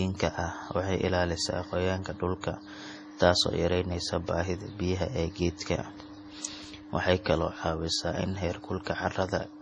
ah waxay ilalisa qoyanka dulka tasi oo yareyneisa bahida biyaha ee gedka, waxay kale oo cawisa ini herkulka carada